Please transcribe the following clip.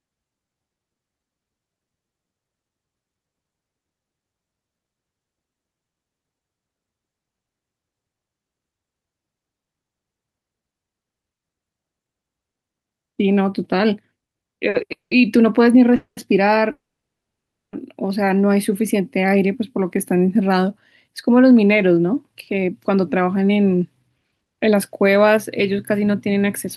Sí, no, total. eh, y tú no puedes ni respirar, o sea, no hay suficiente aire, pues por lo que están encerrados. Es como los mineros, ¿no? Que cuando trabajan en, en las cuevas, ellos casi no tienen acceso,